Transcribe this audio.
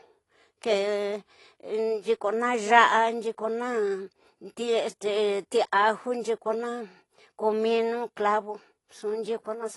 keé nyikona yara nyikona, tiañu nyikona komunu, kuuvu nxu nyikona